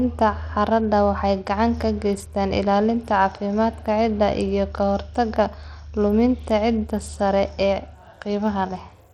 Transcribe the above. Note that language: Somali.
carrada waxay gacan ka geystaan ilaalinta caafimaadka ciidda iyo ka hortagga luminta ciidda sare ee qiimaha leh.